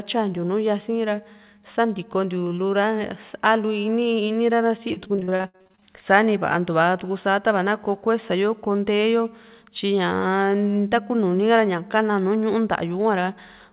tyantiu nùù yasi ra santikontiu luu´ra alu ini ra ini ra sii tukuntiu ra sa´ni vaantua su´sa tava na ko kuesa yo kó nté yo tyi taku nuni ka´ra ña ka´na núu ñuu ntayu kua´ra